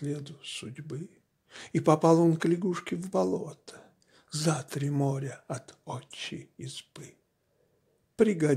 следу судьбы, И попал он к лягушке в болото, за три моря от отчи избы.